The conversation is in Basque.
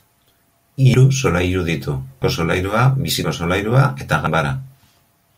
Hiru solairu ditu: beheko solairua, bizitzeko solairua eta ganbara.